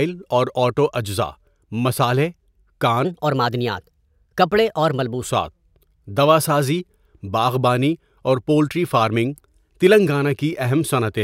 اور آٹو اجزا، مصالحے، کان اور معدنیات، کپڑے اور ملبوسات، دوا سازی، باغبانی اور پولٹری فارمنگ تلنگانہ کی اہم صنعتیں